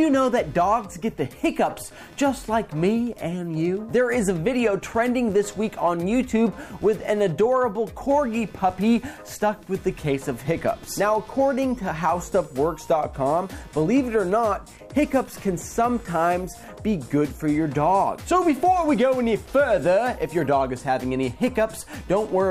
you know that dogs get the hiccups just like me and you? There is a video trending this week on YouTube with an adorable corgi puppy stuck with the case of hiccups. Now, according to howstuffworks.com, believe it or not, hiccups can sometimes be good for your dog. So before we go any further, if your dog is having any hiccups, don't